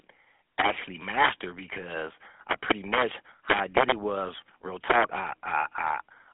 actually master because I pretty much, how I did it was real talk, I, I, I,